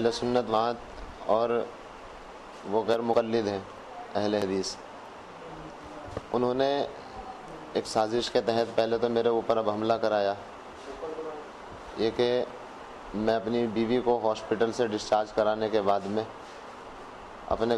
सुन्नत मात और वो गैर मुकलद हैं अहल हदीस उन्होंने एक साजिश के तहत पहले तो मेरे ऊपर अब हमला कराया ये कि मैं अपनी बीवी को हॉस्पिटल से डिस्चार्ज कराने के बाद में अपने